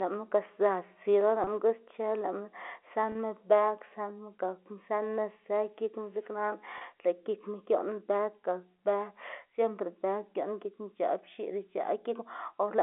lëꞌma gaza sil or lëꞌma gusche lëꞌma zënma bëg zënma gakma zë nis zë gikma dzeknana lëꞌ gikma gioꞌn bëg gak bëg siempre bëg gioꞌn gikma, ic̲h̲aꞌ pxiꞌd ic̲h̲aꞌ gikma or